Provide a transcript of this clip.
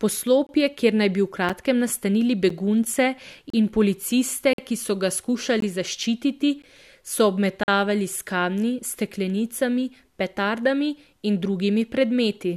Poslopje, kjer naj bi v kratkem nastanili begunce, in policiste, ki so ga skušali zaščititi, so obmetavali s kamni, steklenicami, petardami in drugimi predmeti.